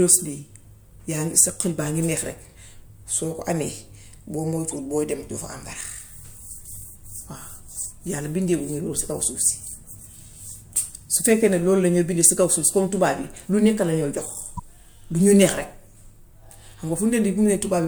continiously yaa ngi, sa xol baa ngi neex rekk. Soo ko amee, boo moytuwul, booy dem doo fa am dara. Yàlla bindeewuñu loolu si kaw suuf si. Su fekkee nag loolu lañoo bindee si kaw suuf si comme tubaab yi, lu nekka lañoo jox, du liy neex rekk. Xam nga fim ne nii duñ ne tubaab yi